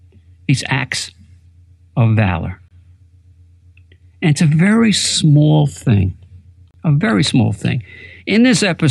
these acts of valor. And it's a very small thing, a very small thing. In this